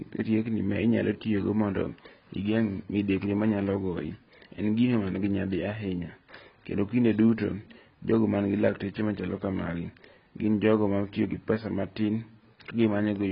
riekni ma inyalo tiyogo mondo igeng' midekre manyalo goyi, en gino man gi nyadhi ahinya kendo kinde duto, jogo man gi lakteche machalo kamagi, gin jogo matiyo gi pesa matin ka gimanyogo